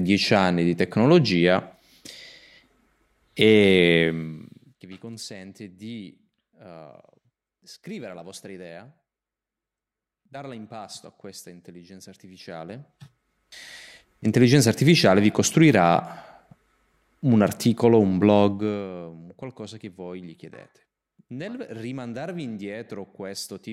dieci anni di tecnologia e mm, che vi consente di uh, scrivere la vostra idea, darla in pasto a questa intelligenza artificiale. L'intelligenza artificiale vi costruirà un articolo, un blog, qualcosa che voi gli chiedete. Nel rimandarvi indietro questo